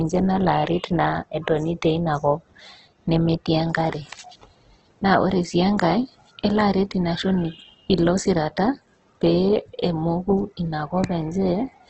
ninye naa nalo aret pee etoni teina kop nemetii enkare, naa oree sii enkai naa elo aret ina shoni, ilo sirata pee emoku inakop enye